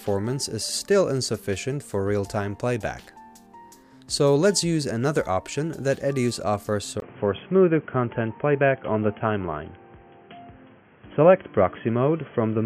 performance is still insufficient for real-time playback. So let's use another option that EDIUS offers for smoother content playback on the timeline. Select Proxy Mode from the